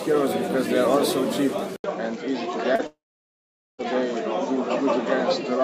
heroes because they are also cheap and easy to get, they do good against a lot